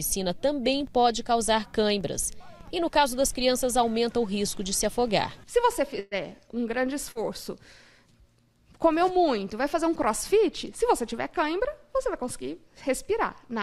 piscina também pode causar cãibras. E no caso das crianças, aumenta o risco de se afogar. Se você fizer um grande esforço, comeu muito, vai fazer um crossfit, se você tiver cãibra, você vai conseguir respirar. Na